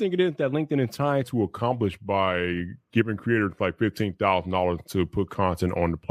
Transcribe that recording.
think it is that LinkedIn is trying to accomplish by giving creators like $15,000 to put content on the